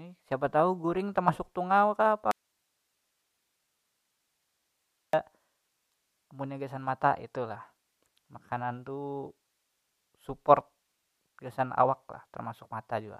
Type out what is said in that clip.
siapa tau guring tamasuk tungau kah apakah kada munnya gasan mata itu lah makanan tu support gasan awak lah tamasuk mata jua.